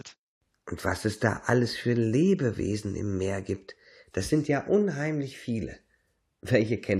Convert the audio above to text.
Und was es da alles für Lebewesen im Meer gibt, das sind ja unheimlich viele. Welche kennst